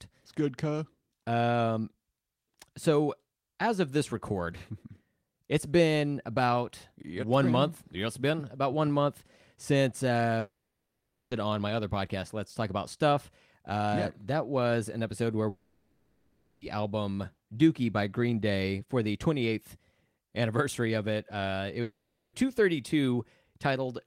It's good, co. Um, so as of this record, it's been about It's one been. month. It's been about one month since uh, it on my other podcast. Let's talk about stuff. Uh, That was an episode where the album Dookie by Green Day for the 28th anniversary of it. Uh, it 232 titled